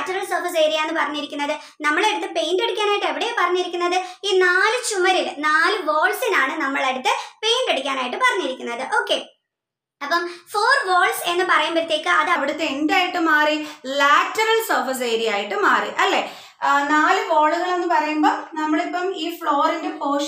lateral surface area എന്ന് പറഞ്ഞിരിക്കുന്നത് നമ്മളെടുത്ത് പെയിന്റ് അടിക്കാനായിട്ട് എവിടെയാണ് പറഞ്ഞിരിക്കുന്നത് ഈ നാല് ചുമരിൽ നാല് വോൾസിനാണ് നമ്മളെടുത്ത് പെയിന്റ് അടിക്കാനായിട്ട് പറഞ്ഞിരിക്കുന്നത് ഓക്കെ അപ്പം ഫോർ വോൾസ് എന്ന് പറയുമ്പോഴത്തേക്ക് അത് അവിടുത്തെ എന്തായിട്ട് മാറി ലാറ്ററൽ സർഫസ് ഏരിയ ആയിട്ട് മാറി അല്ലേ നാല് വോളുകൾ എന്ന് പറയുമ്പോൾ നമ്മളിപ്പം ഈ ഫ്ലോറിന്റെ പോർഷൻ